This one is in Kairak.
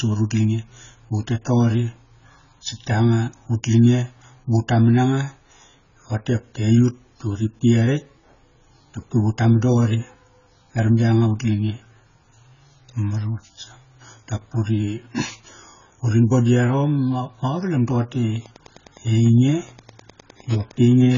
savarut lange. Ba utet toqori, sat yanga ut lange ba ut taman nanga. Rote opki aiyut i uripki yarekt dopki vu taman doqori. Veram yanga ut enge. Dap puri, urin bodi yarom ma ma qavalam doqote i, i ainge, di qopki ainge